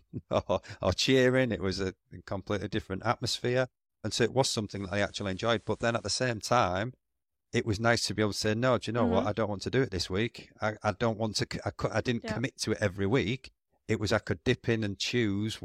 or, or cheering. It was a completely different atmosphere. And so it was something that I actually enjoyed. But then at the same time, it was nice to be able to say, no, do you know mm-hmm. what? I don't want to do it this week. I, I don't want to, I, I didn't yeah. commit to it every week. It was I could dip in and choose